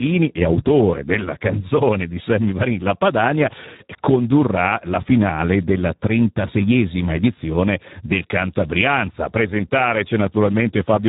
e autore della canzone di Sammy Varin La Padania condurrà la finale della 36esima edizione del Cantabrianza. A presentare c'è naturalmente Fabio